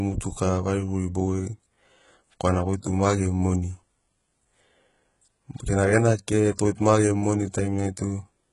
motuka variguri bo voini korana goi tu ma gemu moni senagina gena kerere tu goi ma gemu moni taiminai tu